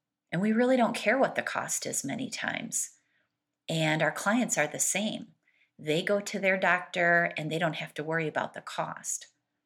And we really don't care what the cost is many times. And our clients are the same. They go to their doctor and they don't have to worry about the cost.